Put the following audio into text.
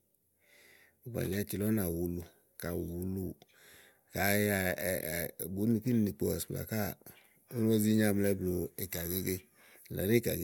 ówó bàlí áyiti lɔ ú nà wulu kayi ù wulu kayi bùú ni kínì nì kpo bɔ̀sìkplà káà u ne zì nyaàmlɛ blù ìkàgege nìlɔ ɖí ìkàgege